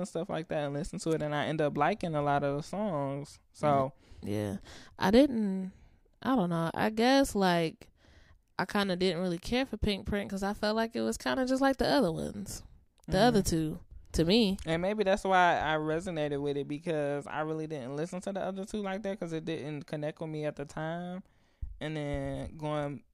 and stuff like that and listen to it and I end up liking a lot of the songs. So mm-hmm. Yeah. I didn't I don't know. I guess like I kind of didn't really care for Pink Print because I felt like it was kind of just like the other ones, the mm other mm-hmm. two to me. And maybe that's why I resonated with it because I really didn't listen to the other two like that because it didn't connect with me at the time and then going